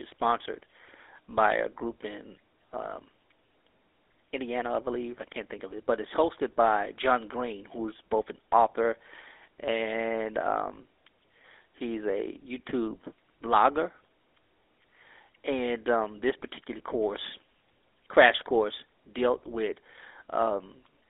is sponsored by a group in um, Indiana, I believe. I can't think of it, but it's hosted by John Green, who's both an author and um, he's a YouTube blogger. And um, this particular course, crash course, dealt with um,